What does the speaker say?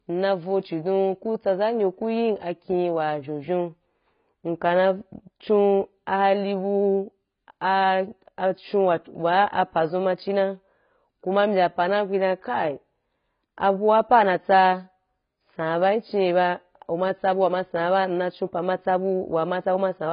Nna vo chidon ku tsazan yu, ku ye akin wa vyon vyon. Nkan na chon a “hahim” bu a chon wa’a apa zun ma chi na, ku ma mbya pa nan, ku yi dan kai abu wa apa natsa, sɛn’a ba. Ichi ye ba, uma tsa bu wa ma sɛn’ɛ ba, nna chu pa ma tsabu, wa ma tsabu ma sɛn’a